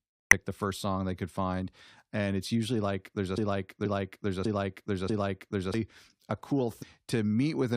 pick the first song they could find. And it's usually there's a really a cool to meet with